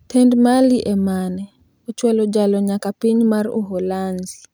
Tend Mali e mane ochwalo jalo nyaka piny mar Uholanzi.